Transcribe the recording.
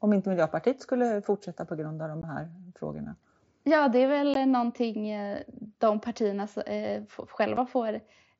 Om inte Miljöpartiet skulle fortsätta på grund av de här frågorna? Ja, det är väl någonting eh, de partierna eh, själva får